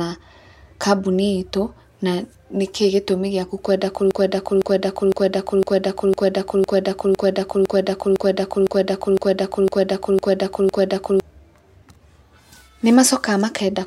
na kambuni itũ na nĩkĩĩ gĩtũmi gĩaku kwenda kũruta Nĩ macokaga makenda